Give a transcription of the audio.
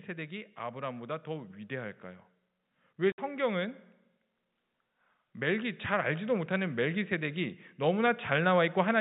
멜기세덱이 아브라함보다더 위대할까요? 왜 성경은 멜기 잘 알지도 못하는 멜기세덱이 너무나 잘 나와 있고